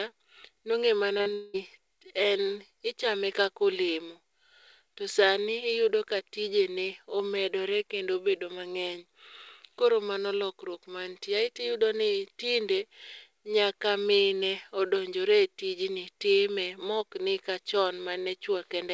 nong'e mana en ichame kaka olemo. To sani iyudo ka tijene omedore kendo obedo mang'eny. Koro mano lokruok mantie. Tiyudo ni tinde nyaka mine odonjore e tijni time mok ni kachon mane chuo kende